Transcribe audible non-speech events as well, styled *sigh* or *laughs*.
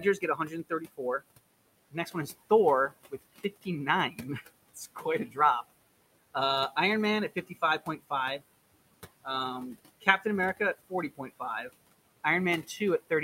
get 134. Next one is Thor with 59. *laughs* it's quite a drop. Uh, Iron Man at 55.5. Um, Captain America at 40.5, Iron Man 2 at